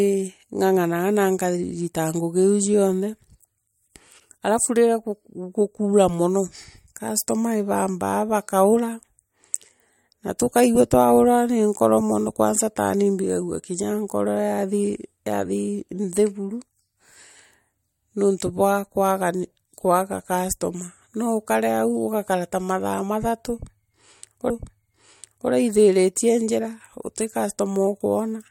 nganganaa na nkairita ngugi iu cionthe halafu riria gukuura mono, customer ibamba bakaura, na tukaigua twaurwa ni nkoro mono kwanza ta ni mbigagua nkoro yathinthi buru, nontu bwa kwaya kwaga customer no ukare au ugakara ta mathaa mathatu uraithiritie njira na uti customer ukwana